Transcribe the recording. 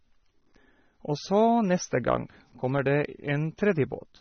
Og så, neste gang kommer det en tredje båt.